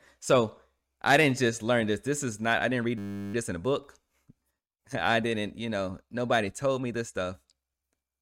so i didn't just learn this this is not i didn't read this in a book i didn't you know nobody told me this stuff